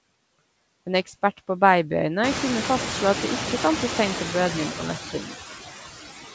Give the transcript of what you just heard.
En ekspert på babyøyne kunne fastslå at det ikke fantes tegn til blødning på netthinnen.